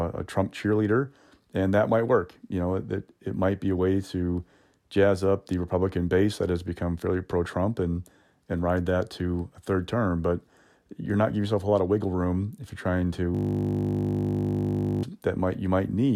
a, a Trump cheerleader, and that might work. You know, that it, it, might be a way to jazz up the Republican base that has become fairly pro-Trump and and ride that to a third term. But you're not giving yourself a lot of wiggle room if you're trying to that might you might need